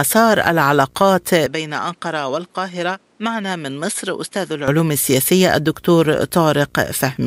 لمسار العلاقات بين أنقرة والقاهرة معنا من مصر أستاذ العلوم السياسية الدكتور طارق فهمي